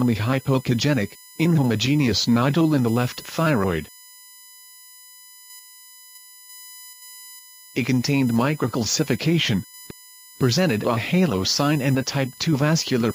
hypoechogenic, inhomogeneous nodule in the left thyroid. It contained microcalcification, presented a halo sign and a type 2 vascular